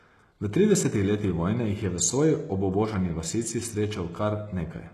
V tridesetih letih vojne jih je v svoji obubožani vasici srečal kar nekaj.